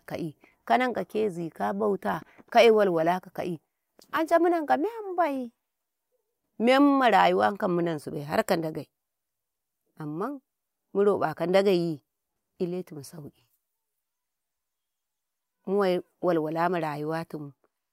kaka kanaka ke zikabauta kai walwala ka kaki ance munanka membai menma rayuwa kam munasibai harka Ndagei amma muraɓaka Ndageiyi iletum sauki muwei walwalama rayuwakam